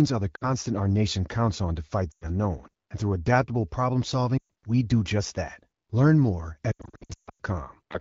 are the constant our nation counts on to fight unknown. And through adaptable problem solving, we do just that. Learn more at marines.com.